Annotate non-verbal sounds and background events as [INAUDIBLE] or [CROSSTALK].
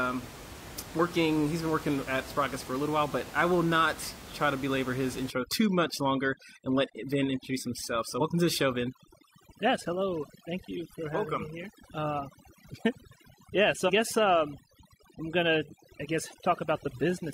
Um, working he's been working at Sprockets for a little while, but I will not try to belabor his intro too much longer and let Vin introduce himself. So welcome to the show, Vin. Yes, hello. Thank you for having welcome. me here. Uh, [LAUGHS] yeah, so guess um, I'm gonna I guess talk about the business